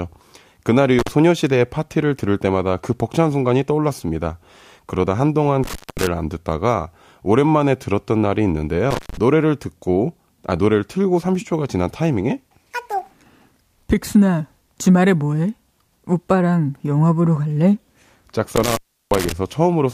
그날 이후 소녀시대의 파티를 들을 때마다 그 벅찬 순간이 떠올랐습니다. 그러다 한동안 안 듣다가 오랜만에 들었던 날이 있는데요. 노래를 듣고 아 노래를 틀고 30초가 지난 타이밍에 아또 픽순아 주말에 뭐해? 오빠랑 영화 보러 갈래? 짝사랑하던 오빠에게서 처음으로